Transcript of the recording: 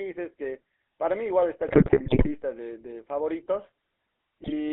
países, que para mí igual está creo que en mi lista de, de favoritos. Y